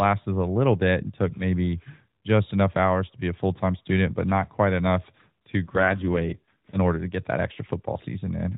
classes a little bit and took maybe just enough hours to be a full time student, but not quite enough to graduate in order to get that extra football season in,